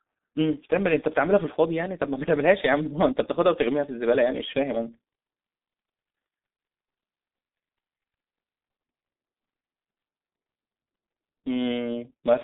مم، تعمل إيه؟ انت بتعملها في الفاضي يعني طب ما ما تعملهاش يا عم هو انت بتاخدها وترميها في الزباله يعني مش فاهم انا مم، ما